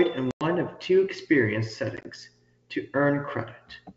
in one of two experience settings to earn credit.